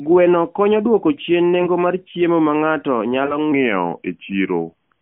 Gweno konyo e dwoko chien nengo mar chiemo ma ng'ato nyalo ng'iewo e chiro.